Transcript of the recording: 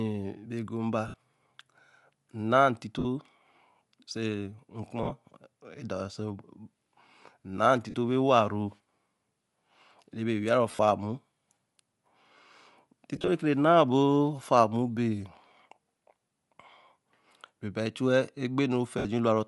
Anii be Gonba ē n̄na tito se kpo é nn̄a tito sho wāa rū, re be weii re ofāa mo tīto re ke nāa bo faā mo be, be bai echu-wa ekpe nu feji lorwa re